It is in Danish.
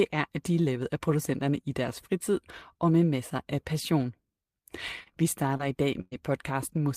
det er, at de er lavet af producenterne i deres fritid og med masser af passion. Vi starter i dag med podcasten